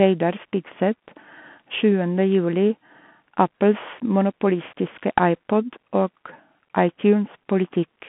Reidar Spigseth 7. juli Apples monopolistiske iPod- og iTunes-politikk.